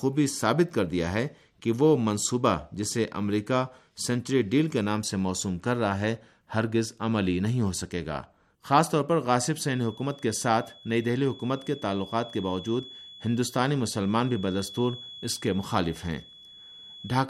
بخوبی ثابت کر دیا ہے کہ وہ منصوبہ جسے امریکہ سینٹری ڈیل کے نام سے موسوم کر رہا ہے ہرگز عملی نہیں ہو سکے گا خاص طور پر غاسب سینی حکومت کے ساتھ نئی دہلی حکومت کے تعلقات کے باوجود ہندوستانی مسلمان بھی بدستور اس کے مخالف ہیں ڈھاکہ